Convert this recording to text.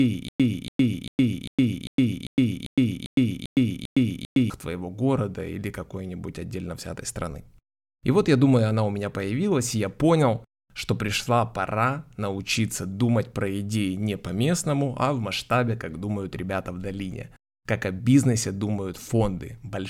твоего города или какой-нибудь отдельно взятой страны. И вот я думаю, она у меня появилась, и я понял, что пришла пора научиться думать про идеи не по-местному, а в масштабе, как думают ребята в долине, как о бизнесе думают фонды,